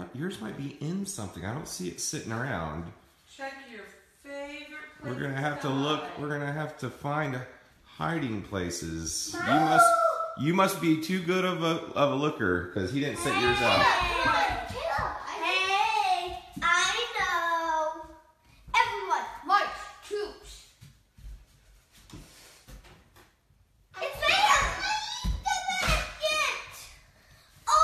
yours might be in something. I don't see it sitting around. Check your favorite We're going to have to look. We're going to have to find hiding places. No. You must you must be too good of a, of a looker because he didn't set yours out.